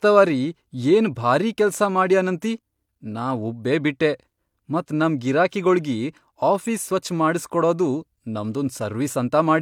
ಉಸ್ತವಾರಿ ಏನ್ ಭಾರೀ ಕೆಲ್ಸಾ ಮಾಡ್ಯನಂತಿ ನಾ ಉಬ್ಬೇಬಿಟ್ಟೆ, ಮತ್ ನಮ್ ಗಿರಾಕಿಗೊಳಿಗಿ ಆಫೀಸ್ ಸ್ವಚ್ಛ್ ಮಾಡಸ್ಕೊಡದೂ ನಮ್ದೊಂದ್ ಸರ್ವೀಸ್ ಅಂತ